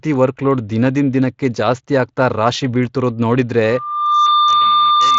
workload ದಿನದಿಂದ್ ದಿನಕ್ಕೆ ಜಾಸ್ತಿಯಾಗ್ತಾ ರಾಶಿ ಬೀಳ್ತಿರೋದ್ ನೋಡುದ್ರೆ ಅದನ್ ನನ್ಕೈಲ್